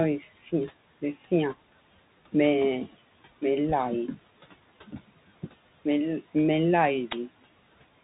me fia mel lae